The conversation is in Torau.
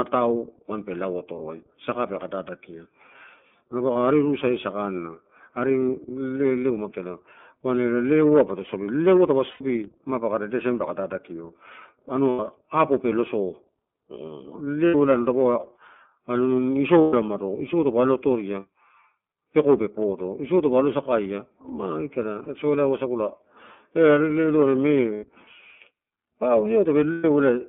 matau wain pe lau atoroai, saka peka dadakia. Dapa ari irusa na saka na. Ari leleu mageala wain leleuai poto sobi. Leleuai taupe sobi, ma paka dadakkio anua, apou pe loso leleu dapa alon isoula mado. Isou taupe lo atoria pekou pe podo, isou taupe alo sakaia, ma aikala, wasagula eh leleu, eme. Pau niau tape leleuo